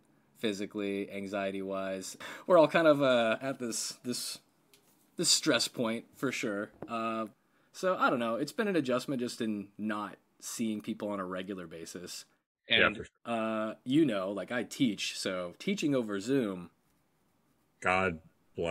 physically, anxiety wise. We're all kind of uh, at this this this stress point for sure. Uh, so I don't know. It's been an adjustment just in not seeing people on a regular basis. And yeah, sure. uh, you know, like I teach, so teaching over Zoom. God,